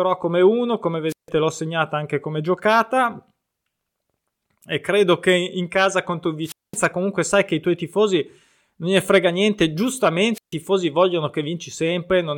come 1, come vedete l'ho segnata anche come giocata. E credo che in casa contro Vicenza comunque sai che i tuoi tifosi non gli frega niente, giustamente tifosi vogliono che vinci sempre, non